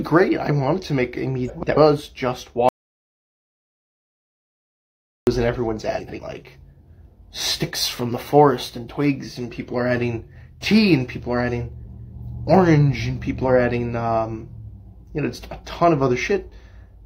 great. I wanted to make a mead that was just water videos and everyone's adding like sticks from the forest and twigs and people are adding tea and people are adding orange and people are adding um, you know, just a ton of other shit.